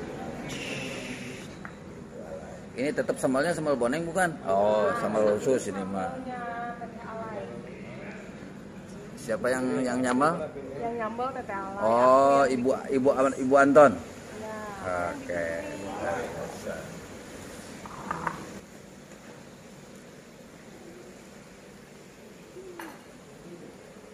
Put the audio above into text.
tetap sambalnya sambal boneng bukan? Oh, semal khusus ini mah. Siapa yang yang nyamal? Yang nyamal Teteh Alay. Oh, Ibu Ibu Ibu Anton. Iya. Oke. Okay.